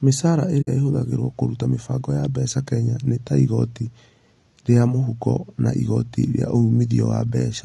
Mĩcaara ĩrĩa ĩhũthagĩrũo kũruta mĩbango ya mbeca Kenya nĩ ta igooti rĩa mũhuko na igooti rĩa uumithio wa mbeca.